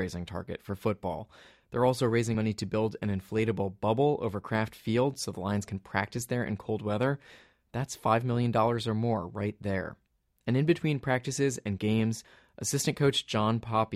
target for football. They're also raising money to build an inflatable bubble over Kraft Field so the Lions can practice there in cold weather. That's $5 million or more right there. And in between practices and games, assistant coach John Poppy